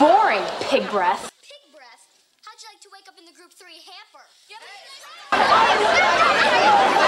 boring, pig breath? Pig breath? How'd you like to wake up in the group three hamper? Yeah,